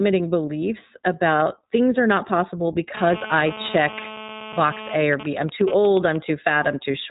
limiting beliefs about things are not possible because I check box A or B. I'm too old, I'm too fat, I'm too